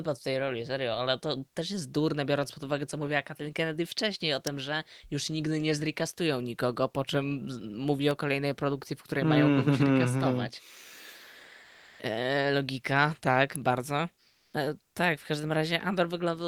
wypadł w tej roli, serio, ale to też jest durne, biorąc pod uwagę, co mówiła Kathleen Kennedy wcześniej o tym, że już nigdy nie zrekastują nikogo, po czym mówi o kolejnej produkcji, w której mają kogoś mm-hmm. rekastować. E, logika, tak, bardzo. E, tak, w każdym razie Andor wygląda